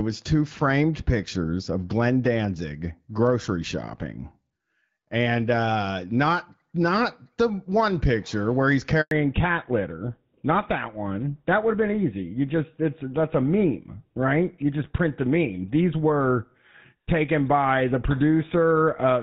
was two framed pictures of Glenn Danzig grocery shopping, and uh, not not the one picture where he's carrying cat litter. Not that one. That would have been easy. You just it's that's a meme, right? You just print the meme. These were taken by the producer of